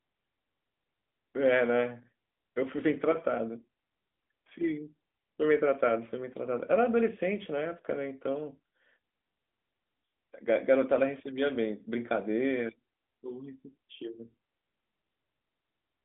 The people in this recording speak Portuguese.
É, né? Eu fui bem tratado. Sim. Fui bem tratado, fui bem tratado. Era adolescente na época, né? Então, a ga- garotada recebia bem. Brincadeira, tudo receptivo.